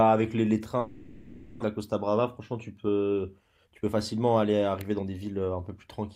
Bah, avec les, les trains la Costa Brava, franchement, tu peux, tu peux facilement aller arriver dans des villes euh, un peu plus tranquilles,